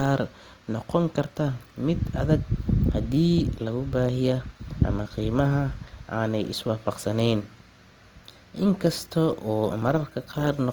qaar noqon karta mid adag haddii baahiyaha ama qiimaha aanay iswaafaqsanayn. In kasta oo